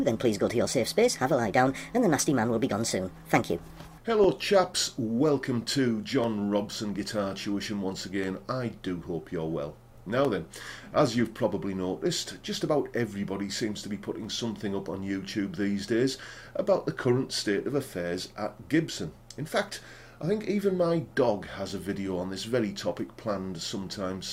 then please go to your safe space, have a lie down, and the nasty man will be gone soon. Thank you. Hello chaps, welcome to John Robson Guitar Tuition once again. I do hope you're well. Now then, as you've probably noticed, just about everybody seems to be putting something up on YouTube these days about the current state of affairs at Gibson. In fact, I think even my dog has a video on this very topic planned sometime